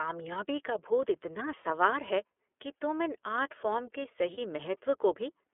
कामयाबी का भूत इतना सवार है कि तुम इन आर्ट फॉर्म के सही महत्व को भी